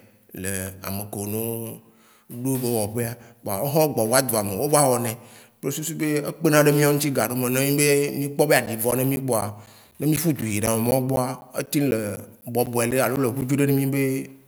le ame ke no ɖoɖɔ wɔƒea. Vɔa o hɔ gbɔ va dzuame, o va wɔnɛ kple susu be ekpeɖe míao ŋtsi gaɖome, ne enyi be, mí kpɔ be aɖi vɔ na mí kpɔa, ne mí ƒudzu yi ame na wo gbɔa, etsi le bɔbɔe ɖe alo ele gbudzu ɖe mí be